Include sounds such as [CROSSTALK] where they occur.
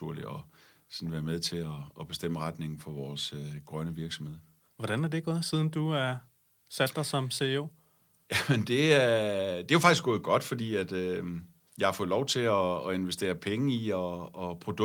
naturlig og sådan være med til at, at bestemme retningen for vores øh, grønne virksomhed. Hvordan er det gået, siden du er sat dig som CEO? [LAUGHS] Jamen, det er, det er jo faktisk gået godt, fordi at, øh, jeg har fået lov til at, at investere penge i og, og